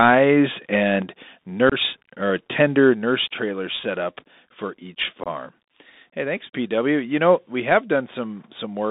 size and nurse or tender nurse trailer setup for each farm. Hey, thanks, PW. You know, we have done some some work